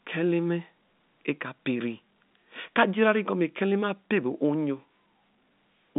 Ɛka Eleme ekaperi. Ka jirarí kɔ mɛ ẹka Eleme apɛ ebo o-o nyo.